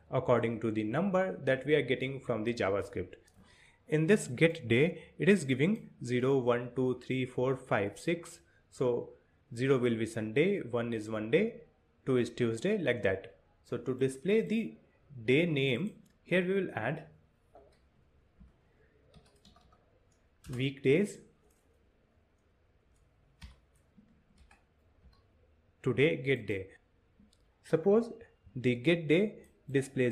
according to the number that we are getting from the javascript in this get day it is giving 0 1 2 3 4 5 6 so 0 will be sunday 1 is monday 2 is tuesday like that so to display the day name here we will add weekdays today get day suppose the get day displays